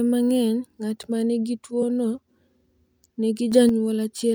mang’eny, ng’at ma nigi tuwono nigi janyuol achiel